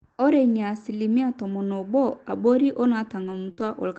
ore in naa asilimia tomon oobo abori oonaatang'amutua